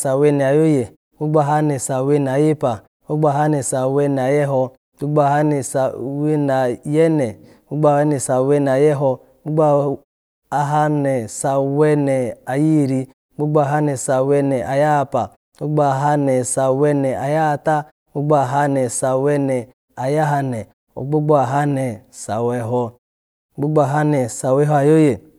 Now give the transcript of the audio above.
sawene ayoye, gbogbo ahane sawene ayepa, gbogbo ahane sawene ayeho, gbogbo ahane sawene ay-yene, gbogbo ahane sawene ayeho, gbogbo aw-ahane sawene ayihiri, gbogbo ahane sawene ayahapa, gbogbo ahane sawene ayahata, gbogbo ahane sawene ayahane, gbogbo ahane saweho, gbogbo ahane saweho ayoye